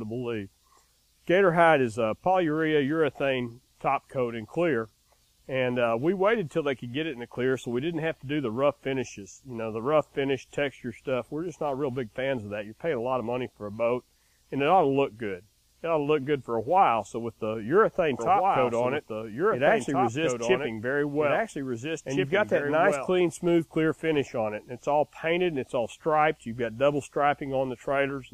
to believe. Gator hide is a polyurea urethane top coat in clear. And uh, we waited till they could get it in the clear so we didn't have to do the rough finishes. You know, the rough finish texture stuff, we're just not real big fans of that. You're paying a lot of money for a boat and it ought to look good. It ought to look good for a while. So with the urethane top coat on it, it actually resists chipping very well. And you've got that nice, clean, smooth, clear finish on it. And it's all painted and it's all striped. You've got double striping on the trailers